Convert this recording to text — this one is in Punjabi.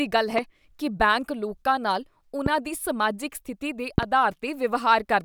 ਗੱਲ ਹੈ ਕੀ ਬੈਂਕ ਲੋਕਾਂ ਨਾਲ ਉਹਨਾਂ ਦੀ ਸਮਾਜਿਕ ਸਥਿਤੀ ਦੇ ਅਧਾਰ 'ਤੇ ਵਿਵਹਾਰ ਕਰਦਾ